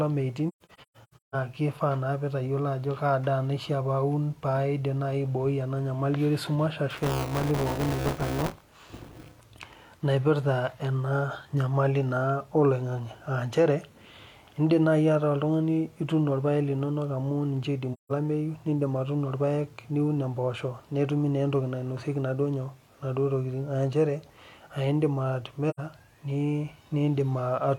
elemeitin naa kishaa nitayiolo aja kadaa naishaa pee aun pee aidim aiboi enyamali esumash ashu enyamali naipirta ena nyamali oloingange aa Nkera edim najii ataa oltung'ani etuno irpaek amu ninche loidimu olamei nidim atuno irpaek niun mboshok nitum naa entoki nainosiekie naaduo tokitin aa edim atimira eladuo